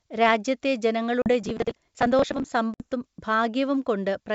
രാജ്യത്തെ ജനങ്ങളുടെ ജീവിതത്തിൽ സന്തോഷവും സമ്പത്തും ഭാഗ്യവും കൊണ്ട്